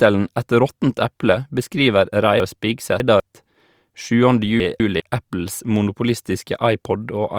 tittelen "Et råttent eple" beskriver Reidar Spigseth 7. juli Apples monopolistiske iPod- og